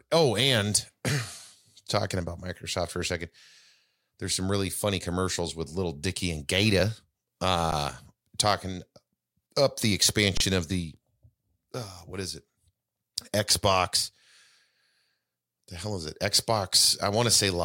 Oh, and talking about Microsoft for a second, there's some really funny commercials with Little Dicky and gata uh, talking up the expansion of the uh, what is it? Xbox. The hell is it? Xbox. I want to say